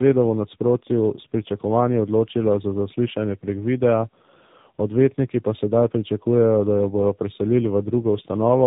sredo v nasprotju s pričakovanji odločilo za zaslišanje prek videa, odvetniki pa sedaj pričakujejo, da jo bodo preselili v drugo ustanovo,